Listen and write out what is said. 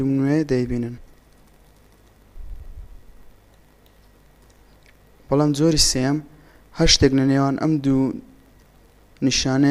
دوم نوێ دەیبینن بەڵام زۆری سێم هەر شتێک لە نێوان ئەم دوو نیشانەیە